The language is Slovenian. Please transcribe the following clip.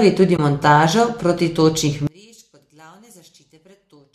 je tudi montažo protitočnih mrež kot glavne zaščite pred točo.